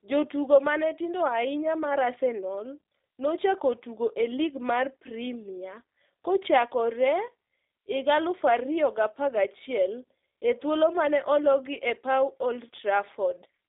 jotugo mane tindo ahinya mar Arsenal nochako tugo e lig mar premia kochakore 2011 e thuolo mane ologi e paw Old Trafford